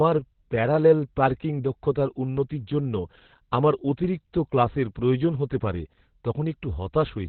আমার parallel parking দক্ষতার উন্নতির জন্য আমার অতিরিক্ত ক্লাসের প্রয়োজন হতে পারে, তখন একটু হতাশ